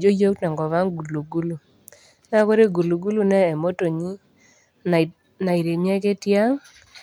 iyiok te enkop ang' Gulugulu, naa ore Gulugulu naa emotonyi nairemi ake tiang'